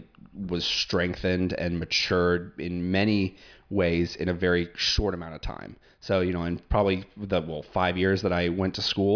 was strengthened and matured in many ways in a very short amount of time. So, you know, in probably the well, five years that I went to school,